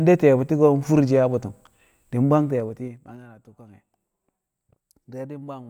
de ti̱ye̱ bu̱ti̱ ko̱ mfur shi̱ a butum di̱ bwang ti̱ye̱ bu̱ti̱ mangke̱ tu̱u̱ kwange̱. Di̱re̱ di̱